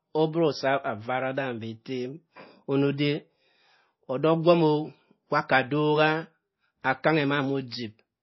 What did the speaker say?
obiri osi avarr odam bhe etem ono ode ode ogwommi-o kwa aka adoha akamg-e ma ma ojip